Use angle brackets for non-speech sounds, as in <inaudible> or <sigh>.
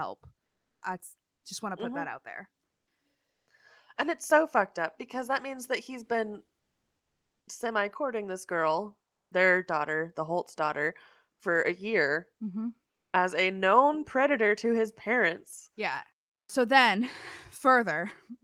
help. I just want to put mm-hmm. that out there. And it's so fucked up because that means that he's been semi courting this girl, their daughter, the Holt's daughter, for a year mm-hmm. as a known predator to his parents. Yeah. So then, <laughs> further,